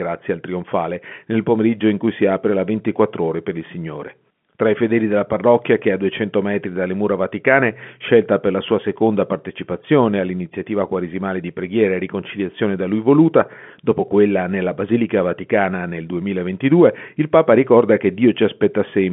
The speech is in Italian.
Grazie al Trionfale, nel pomeriggio in cui si apre la 24 ore per il Signore. Tra i fedeli della parrocchia, che è a 200 metri dalle mura vaticane, scelta per la sua seconda partecipazione all'iniziativa quaresimale di preghiera e riconciliazione da lui voluta, dopo quella nella Basilica Vaticana nel 2022, il Papa ricorda che Dio ci aspetta sempre